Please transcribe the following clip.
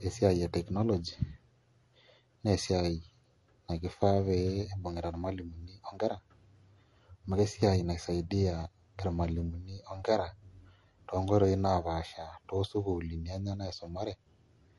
esiai e technology na esiai nakifaa peibungita irmalimulini nkera amu kesiai nai saidi irmalimulini onkera tonkoitoi napaasha tosukuluni enye naisumare